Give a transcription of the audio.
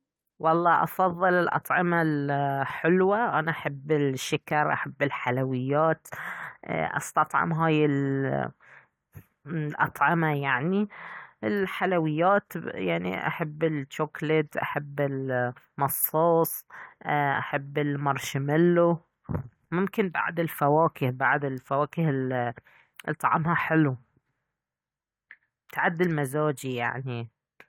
والله افضل الأطعمة الحلوة انا احب الشكر احب الحلويات ايه استطعم هاي الأطعمة يعني الحلويات يعني احب الجوكلت احب المصاص احب المارشميلو ممكن بعد الفراكه بعد الفواكه الي طعمها حلو تعدل مزاجي يعني